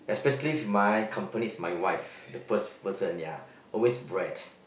especially if my company is my wife the first person ya always bread